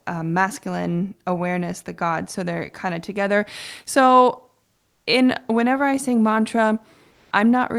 uh, masculine awareness, the God. So they're kind of together. So in whenever I sing mantra, I'm not